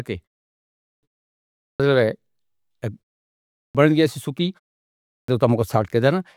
کے مزے کی بن گئی۔ سوکی تو تو سڑکیں ہیں نا۔